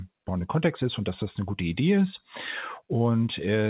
bauenden Kontext ist und dass das eine gute Idee ist und äh,